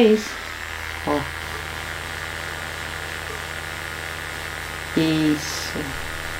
ó. Isso.